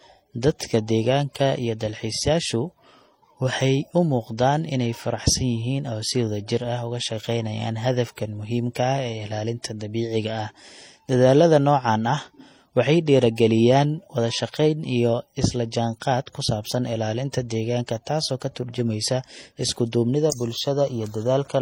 Dadka deegaanka iyo dalxiisayaashu waxay u muuqdaan inay faraxsan yihiin oo si wadajir ah uga shaqeynayaan hadafkan muhiimka ah ee ilaalinta dabiiciga ah. Dadaallada noocan ah waxay dhiirrigelinayaan wada shaqeyn iyo isla jaanqaad ku saabsan ilaalinta deegaanka, taasoo ka tarjumaysa isku duubnida bulshada iyo dadaalka